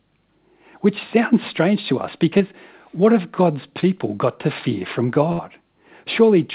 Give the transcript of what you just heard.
which sounds strange to us because what have God's people got to fear from God? Surely